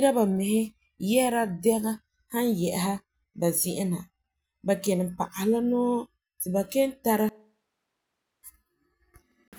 bamesi yesera la dɛŋa san ye'esa ba zi'an na ba kelum tara